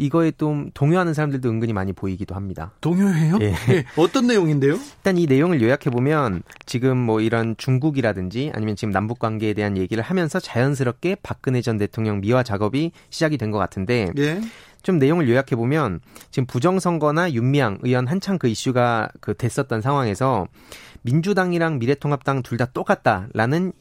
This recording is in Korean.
이거에 좀 동요하는 사람들도 은근히 많이 보이기도 합니다. 동요해요? 예. 네. 어떤 내용인데요? 일단 이 내용을 요약해 보면 지금 뭐 이런 중국이라든지 아니면 지금 남북 관계에 대한 얘기를 하면서 자연스럽게 박근혜 전 대통령 미화 작업이 시작이 된 것 같은데 네. 좀 내용을 요약해 보면 지금 부정선거나 윤미향 의원 한창 그 이슈가 그 됐었던 상황에서 민주당이랑 미래통합당 둘 다 똑같다라는